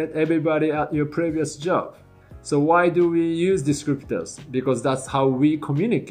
everybody at your previous job. So why do we use descriptors? Because that's how we communicate.